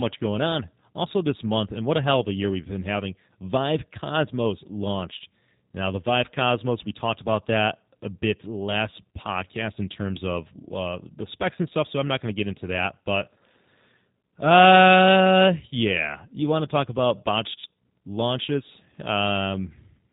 much going on. Also this month, and what a hell of a year we've been having. Vive Cosmos launched. Now the Vive Cosmos, we talked about that a bit less podcast in terms of uh, the specs and stuff, so I'm not going to get into that. But uh, yeah, you want to talk about botched launches? Um,